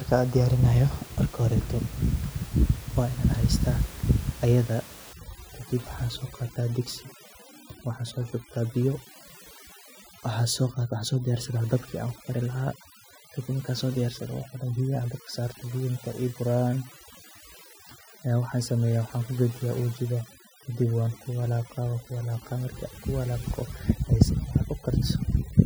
markaa diyaarinaayo marka hore wa inaan heysta iyada kadhib waxaa soo qaadana digsi , waxaan soo shubta biyo , waxaan soo shubana dabkii aan ku karin lahaay kadhib markaan soo diyaarsado ayaan biyaha dabka biyaha saarana biyaha marka ay ii buraan ayaan ku shuba uujida kadhib ayaan ku waalaaqa ay si fcn u karto ayaan